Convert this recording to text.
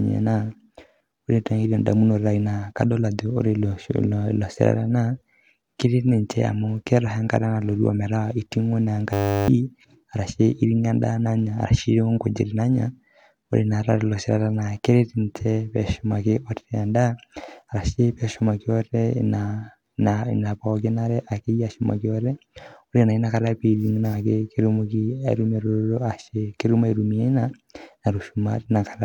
lenye naa ore tedamunoto ai naa kadol Ajo ore elo sirita naa ketii ninvhe amu ketii enkata nalotu ometaa iting'oenkare pii arashu eiting'o endaa nanya arashu nkujit naanya ore taata elo sirita naa keret ninche pee eshumaki endaa arashu pee eshumaki ataa ena nare ore naa enakata pee eitig naa ketumoki aitumia ena natushuma teina